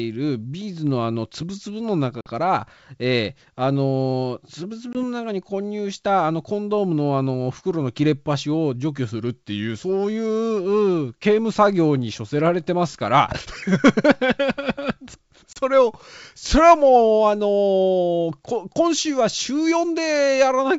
いるビーズのあのつぶつぶの中から、えー、あのー、つぶつぶの中に混入したあのコンドームのあの袋の切れっ端を除去するっていうそういう刑務作業に処せられてますからそれを、それはもう、あのー、今週は週4でやらな